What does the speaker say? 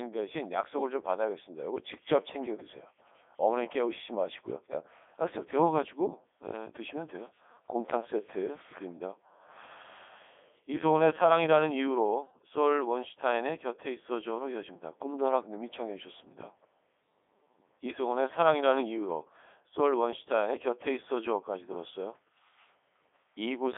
대신 약속을 좀 받아야겠습니다. 요거 직접 챙겨 드세요. 어머니 깨우시지 마시고요. 그냥 아, 쓱 데워가지고 에, 예, 드시면 돼요. 곰탕 세트 드립니다. 이소은의 사랑이라는 이유로 솔 원슈타인의 곁에 있어줘로 이어집니다. 꿈다락님이 청해 주셨습니다. 이소은의 사랑이라는 이유로 솔 원슈타인의 곁에 있어줘까지 들었어요.